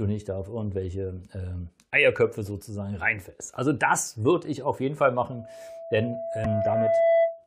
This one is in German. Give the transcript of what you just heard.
du nicht auf irgendwelche äh, Eierköpfe sozusagen reinfällst. Also das würde ich auf jeden Fall machen, denn ähm, damit